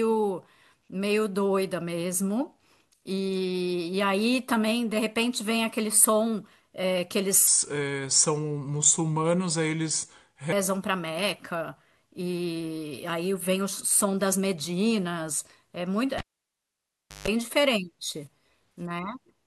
meio meio doida mesmo. E, e aí também, de repente, vem aquele som é, que eles é, são muçulmanos, aí eles rezam para Meca, e aí vem o som das Medinas. É muito, é bem diferente, né?